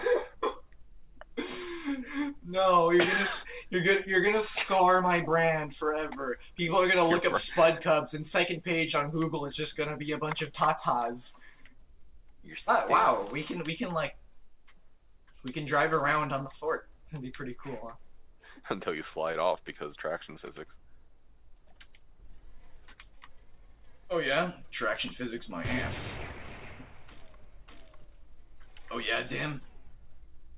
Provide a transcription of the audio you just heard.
no, you're gonna you're gonna you're gonna scar my brand forever. People are gonna look up Spud Cubs, and second page on Google is just gonna be a bunch of tatas. You're oh, wow, we can we can like we can drive around on the fort. That'd be pretty cool. Huh? until you slide off because traction physics. Oh yeah, traction physics my ass. Oh yeah, damn.